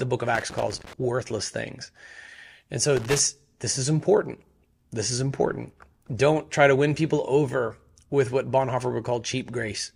the book of Acts calls worthless things. And so this, this is important. This is important. Don't try to win people over with what Bonhoeffer would call cheap grace.